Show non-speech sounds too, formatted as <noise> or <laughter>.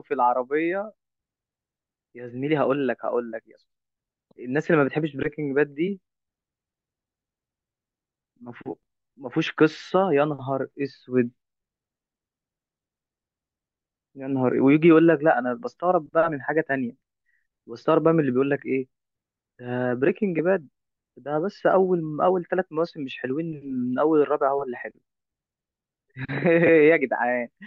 في العربية يا زميلي هقول لك هقول لك يا زميلي. الناس اللي ما بتحبش بريكنج باد دي مفهو- مفهوش قصة يا نهار اسود يا نهار ويجي يقول لك لا انا بستغرب بقى من حاجة تانية بستغرب بقى من اللي بيقول لك ايه ده بريكنج باد ده بس اول اول ثلاث مواسم مش حلوين من اول الرابع هو اللي حلو <laughs> يا جدعان